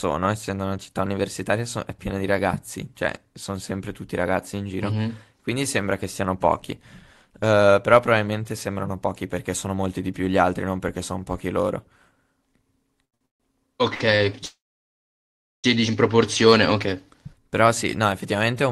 sono, eh, essendo una città universitaria so- è piena di ragazzi, cioè sono sempre tutti ragazzi in giro, mm-hmm. quindi sembra che siano pochi. Uh, però probabilmente sembrano pochi perché sono molti di più gli altri, non perché sono pochi loro. Ok, ci dici in proporzione, ok. Però sì, no, effettivamente un